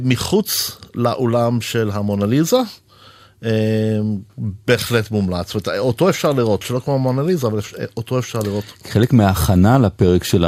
מחוץ לאולם של המונליזה. אה, בהחלט מומלץ, זאת אומרת, אותו אפשר לראות, שלא כמו המונליזה, אבל אותו אפשר לראות. חלק מההכנה לפרק